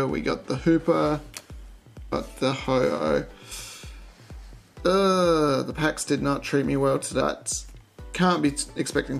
we got the Hoopa, got the Ho-Oh. Uh, the packs did not treat me well today, but can't be expecting